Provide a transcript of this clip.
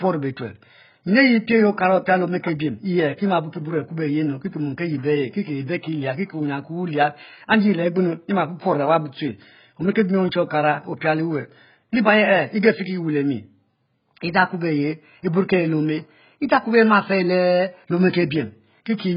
puoro biyuel yiye ki ke ma buki buro akubo ayi nu mom ke ayibo e kiki ibe kila ki wawor ki wulia nde iri le agbenu amapu puoro le wab tue oku apile wait liba aye le mi idzang akubo aye idzang akubo e emu fe ome kebie kiki